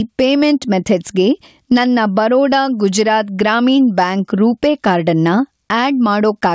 payment ಮೆಥಡ್ಸ್‌ಗೆ ನನ್ನ Baroda Gujarat Gramin bank RuPay ಕಾರ್ಡನ್ನ ಆ್ಯಡ್‌ ಮಾಡೋಕ್ಕಾಗತ್ತಾ